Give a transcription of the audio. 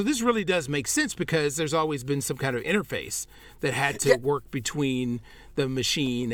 this really does make sense because there's always been some kind of interface that had to yeah. work between the machine